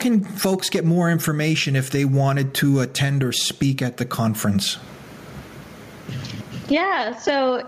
can folks get more information if they wanted to attend or speak at the conference? Yeah, so